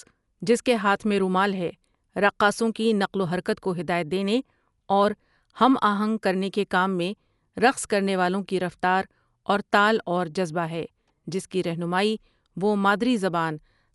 جس کے ہاتھ میں رومال ہے رقاصوں کی نقل و حرکت کو ہدایت دینے اور ہم آہنگ کرنے کے کام میں رقص کرنے والوں کی رفتار اور تال اور جذبہ ہے جس کی رہنمائی وہ مادری زبان